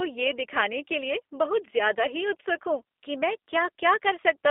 ये दिखाने के लिए बहुत ज़्यादा ही उत्सुक हूँ कि मैं क्या क्या कर सकता